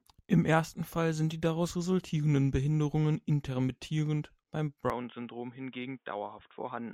Im ersten Fall sind die daraus resultierenden Behinderungen intermittierend, beim Brown-Syndrom hingegen dauerhaft vorhanden.